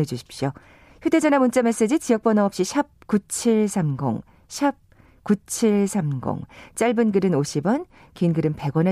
보내주십시오. 휴대전화 문자메시지 지역번호 없이 샵 9730, 샵 9730. 짧은 글은 50원, 긴 글은 100원의